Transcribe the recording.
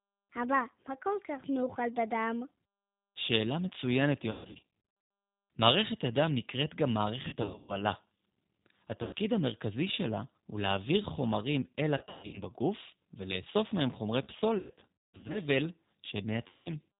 אבא, מה כל כך מאוכל בדם? שאלה מצוינת, יואבי. מערכת הדם נקראת גם מערכת ההובלה. התפקיד המרכזי שלה הוא להעביר חומרים אל התאים בגוף, ולאסוף מהם חומרי פסולת או זבל שהם מייצרים.